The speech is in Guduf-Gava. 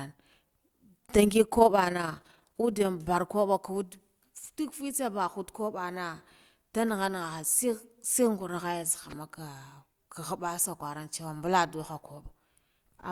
nda ngig kubbana udde mbor kuba dak duk fitser bahadde kubbana nda nagha nagha sig sign ngur ngurkhaya tse makka khappa kuran ciwa